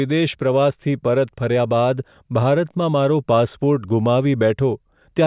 વિદેશ પ્રવાસથી પરત ફર્યા બાદ ભારતમાં મારો પાસપોર્ટ ગુમાવી બેઠો